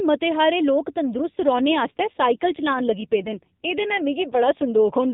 मते हारे लोक तंदरुस्त रौह्ने आस्तै साइकल चलान लगी पेदे न । एह्दे नै मिगी बड़ा संदोख